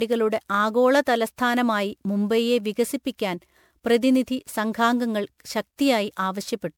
ആഗോളതലസ്ഥാനമായി മുംബൈയെ വികസിപ്പിക്കാന്‍ പ്രതിനിധി സംഘാംഗങ്ങള്‍ ശക്തിയായി ആവശ്യപ്പെട്ടു.